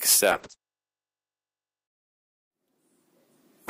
accept.